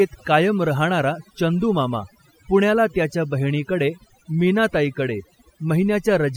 कायम रहाणारा चंदूमामा पुण्याला त्याच्या बहिणीकडे मीनाताईकडे महिन्याच्या रजेत